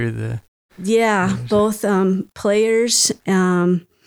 the. Yeah, both um, players. Um,